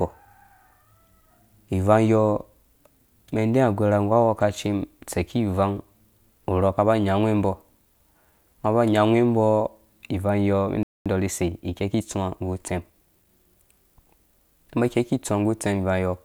kpɔ ivang yɔ mɛn dɛɛ agora nggu awekaci mum tseki ivang urɔ kaba nyangu wembɔ nga ba nyangu wɛmbɔ ivangyɔ mɛn dɔri sei ikɛki itsuwe nggu utsem mɛn keki itsuwa nggu utsem ivang yɔ